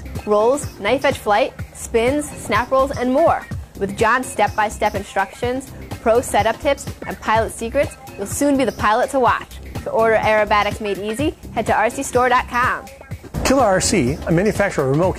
rolls, knife edge flight, spins, snap rolls, and more. With John's step by step instructions, pro setup tips, and pilot secrets, you'll soon be the pilot to watch. To order Aerobatics Made Easy, head to rcstore.com. Killer RC, a manufacturer of remote